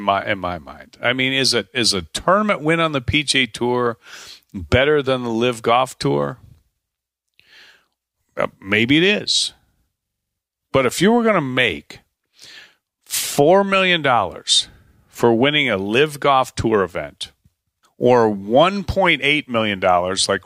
my in my mind. I mean, is it is a tournament win on the PGA Tour better than the LIV Golf Tour? Uh, maybe it is. But if you were going to make $4 million for winning a LIV Golf Tour event, or $1.8 million like